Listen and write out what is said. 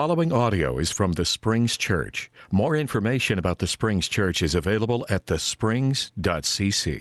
following audio is from the Springs Church. More information about the Springs Church is available at thesprings.cc.